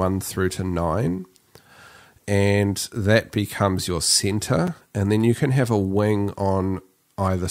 one through to nine, and that becomes your center. And then you can have a wing on either